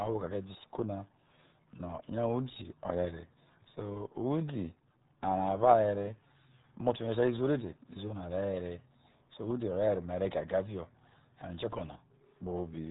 wo gaga evao isoko na yo oye odio rere so odi ye arao avo awere omotorie te rro izuwo dede izuwona re were so odi ore were omere gaga ara ono okioko no kpobi